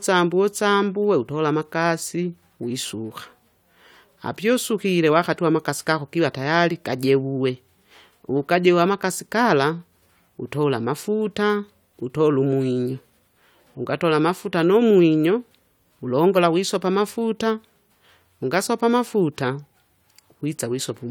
tsambu- tsambuwe utola makasi, wisuha, apyu suhile wakati uwo magasi gaho giva tayari gajewuwe, wugajewa magasi gala, wutola mafuta, wutolu mwinyo, ungatola mafuta nu mwinyo, wulongola wisopa mafuta, wungasopa mafuta, witsa wisopu